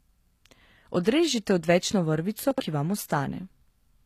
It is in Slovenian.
Odrežite odvečno vrvico, ki vam ostane.